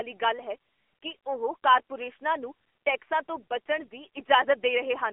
ਗੱਲ ਹੈ ਕੀ ਉਹ ਕਾਰਪੋਰੇਸ਼ਨਾਂ ਨੂੰ ਟੈਕਸਾਂ ਤੋਂ ਬਚਣ ਦੀ ਇਜਾਜ਼ਤ ਦੇ ਰਹੇ ਹਨ।